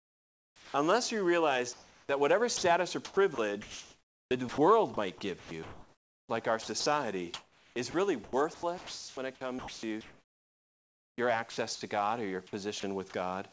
Unless you realize that whatever status or privilege the world might give you, like our society, is really worthless when it comes to your access to God or your position with God,